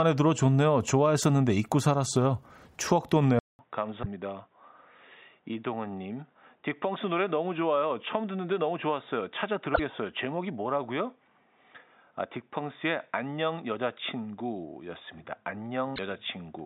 들어 좋네요. 좋아했었는데 잊고 살았어요. 추억 돋네요. 감사합니다. 이동은님, 딕펑스 노래 너무 좋아요. 처음 듣는데 너무 좋았어요. 찾아 들어야겠어요. 제목이 뭐라고요? 아, 딕펑스의 안녕 여자친구였습니다. 안녕 여자친구.